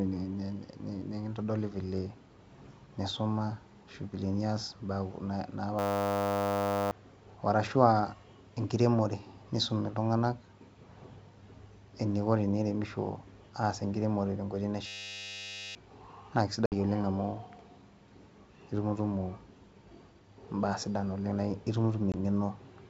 nikintodoli file nisuma, vile nias imbaa naapashipaasha, arashu aa enkiremore, nisumi iltunganak eneiko teniremisho, aas enkiremore tenkoitoi naa kisidai oleng amu itumutumu imbaa sidan, itumutumu engeno.